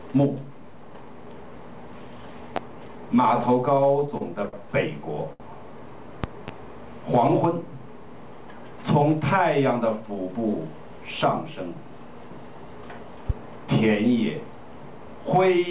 墓。码头高耸的北国，黄昏，从太阳的腹部上升。田野，辉